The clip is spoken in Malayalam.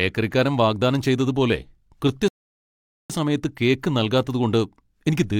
ബേക്കറിക്കാരൻ വാഗ്ദാനം ചെയ്തതുപോലെ കൃത്യസമയത്ത് കേക്ക് നൽകാത്തതുകൊണ്ട് എനിക്ക്